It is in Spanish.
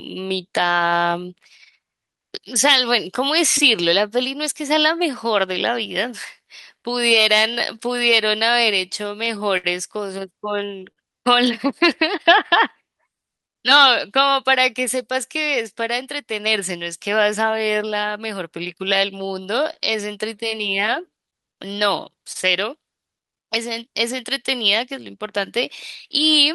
mitad, o sea, bueno, ¿cómo decirlo? La peli no es que sea la mejor de la vida, pudieran, pudieron haber hecho mejores cosas con, con, No, como para que sepas que es para entretenerse, no es que vas a ver la mejor película del mundo, es entretenida, no, cero, es, en- es entretenida, que es lo importante, y